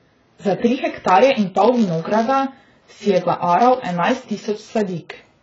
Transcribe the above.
Za tri hektarje in pol vinograda si je zaaral enajst tisoč sadik.